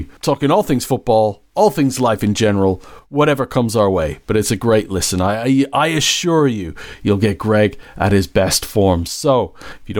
talking all things football, all things life in general, whatever comes our way. But it's a great listen. I, I, I assure you, you'll get Greg at his best form. So if you don't